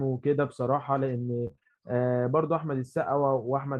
وكده بصراحة لان آه برضو احمد السقا و- واحمد